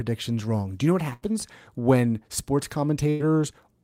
predictions wrong. Do you know what happens when sports commentators